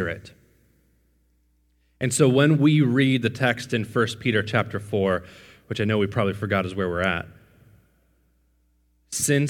Spirit. And so when we read the text in 1 Peter chapter 4, which I know we probably forgot is where we're at, since